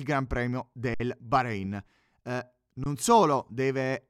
Gran Premio del Bahrain. Eh, non solo deve